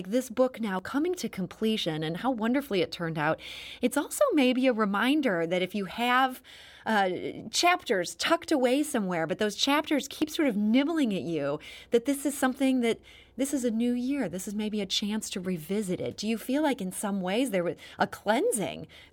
this book now coming to completion and how wonderfully it turned out. It's also maybe a reminder that if you have uh, chapters tucked away somewhere, but those chapters keep sort of nibbling at you that this is something that this is a new year. This is maybe a chance to revisit it. Do you feel like in some ways there was a cleansing